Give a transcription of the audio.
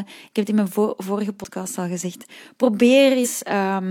Ik heb het in mijn vorige podcast al gezegd. Probeer eens ehm,